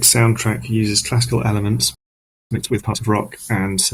soundtrack uses classical elements mixed with parts of rock and